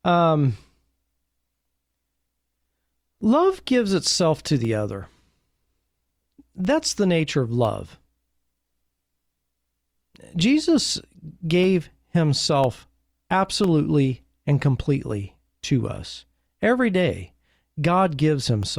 Um, Love gives itself to the other. That's the nature of love. Jesus gave himself absolutely and completely to us. Every day, God gives himself